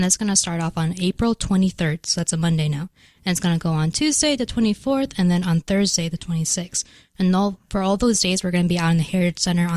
that's going to start off on April 23rd. So that's a Monday now. And it's going to go on Tuesday, the 24th, and then on Thursday, the 26th. And all, for all those days, we're going to be out in the Heritage Center on